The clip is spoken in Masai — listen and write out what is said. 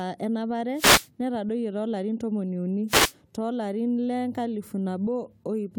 enapare netadoyie toolarin tomoniuni toolarin le